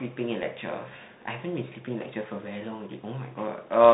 sleeping in lectures I haven't been sleeping in lectures for very long already oh-my-god